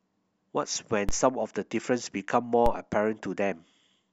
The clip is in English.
what's when some of the difference become more apparent to them